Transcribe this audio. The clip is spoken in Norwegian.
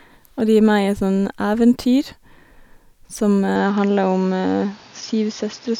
Og de er med i et sånn eventyr som handler om syv søstre